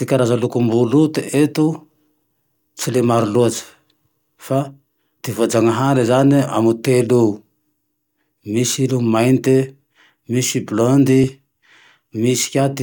zaraza lokom-bolo io te eto tsy le maro loatsy. Fa ty voa-janahare zane amy telo eo, misy io mainte, misy blonde, misy ka ty